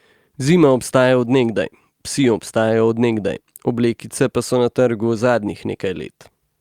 Zima obstaja od nekdaj, psi obstajajo od nekdaj, oblekice pa so na trgu zadnjih nekaj let.